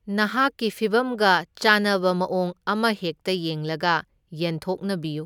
ꯅꯍꯥꯛꯀꯤ ꯐꯤꯚꯝꯒ ꯆꯥꯅꯕ ꯃꯑꯣꯡ ꯑꯃꯍꯦꯛꯇ ꯌꯦꯡꯂꯒ ꯌꯦꯟꯊꯣꯛꯅꯕꯤꯌꯨ꯫